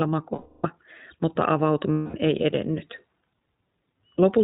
makoilua, mutta avautuminen ei edennyt. Lopulta